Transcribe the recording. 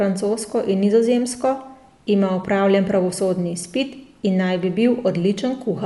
francosko in nizozemsko, ima opravljen pravosodni izpit in naj bi bil odličen kuhar.